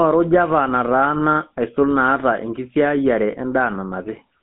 ng'oru java nataana aisul naata enkisiayiare endaa nanapi